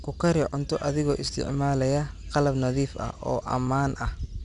Ku kari cunto adigoo isticmaalaya qalab nadiif ah oo ammaan ah.